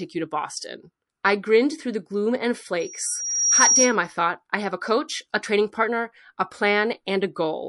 take you to Boston. I grinned through the gloom and flakes. Hot damn, I thought. I have a coach, a training partner, a plan, and a goal.